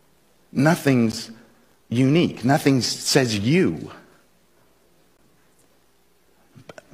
Nothing's unique, nothing says you.